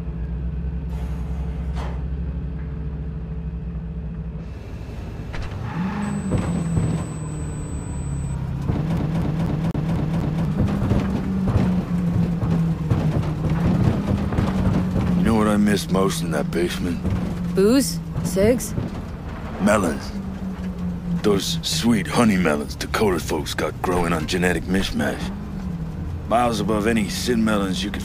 missed most in that basement. Booze? Cigs? Melons. Those sweet honey melons Dakota folks got growing on genetic mishmash. Miles above any synth melons you could